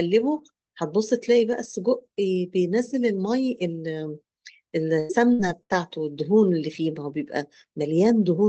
تقلبه هتبص تلاقي بقى السجق بينزل المي ال- السمنة بتاعته الدهون اللي فيه ما هو بيبقى مليان دهون